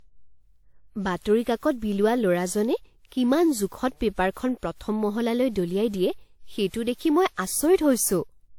বাতৰি কাকত বিলোৱা ল'ৰাজনে কিমান জোখত পেপাৰখন প্ৰথম মহলালৈ দলিয়াই দিয়ে, সেইটো দেখি মই আচৰিত হৈছো।